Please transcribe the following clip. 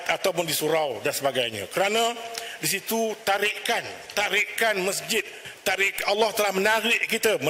ataupun di surau dan sebagainya kerana di situ tarikan, tarikan masjid tarik Allah telah menarik kita